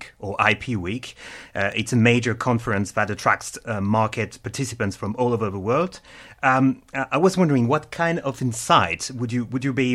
or IP Week. Uh, it's a major conference that attracts uh, market participants from all over the world. Um, I was wondering what kind of insight would you would you be